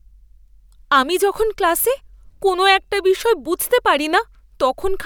আমি যখন ক্লাসে কোনও একটা বিষয় বুঝতে পারি না তখন